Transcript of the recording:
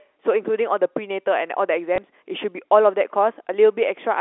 so including all the prenatal and all the exams it should be all of that cost a little bit extra I